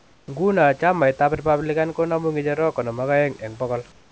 Nguno chamaitab Republican konamu ng'echerok 52 eng 100.